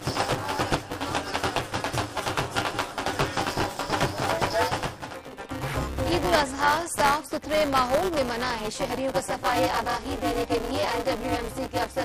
الاضحیٰ صاف ستھرے ماحول میں منائے شہریوں کا صفائی آگاہی دینے کے لیے ایل ڈبلیو ایم سی کے